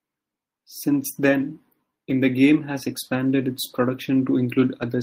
Since then, In The Game has expanded its production to include other